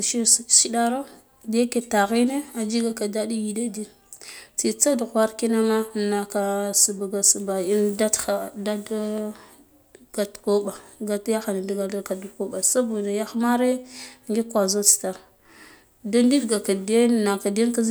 shile shu sik shik shiɗiro ya kitaghine ajigaka daɗi giɗa dan tsitsa dughwara kine naka subga subha in dad loha da gat kwaɓa nga da yaghna digalde gat kwaɓa saboda yagh mare ngile kwazots tar da ndiɗgaka da yan naka dryin